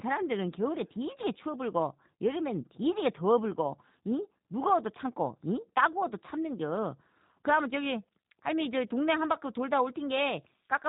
사람들은 겨울에 뒤지게 추워 불고 여름엔 뒤지게 더워 불고 이 무거워도 참고 이 따구워도 참는겨 그러면 저기 할미 저 동네 한 바퀴 돌다 올 텐게 깎아